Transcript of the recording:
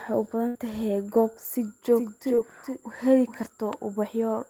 waxay u baahan tahay goobo si joogto ah u heli kara ubaxyo.